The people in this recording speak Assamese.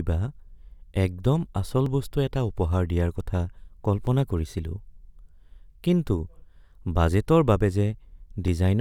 কিবা একদম আচল বস্তু এটা উপহাৰ দিয়াৰ কথা কল্পনা কৰিছিলোঁ। কিন্তু বাজেটৰ বাবে যে ডিজাইনৰ